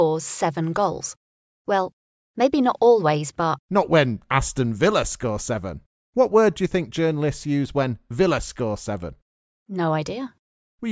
scores seven goals. Well, maybe not always, but. Not when Aston Villa score seven. What word do you think journalists use when Villa score seven? No idea. We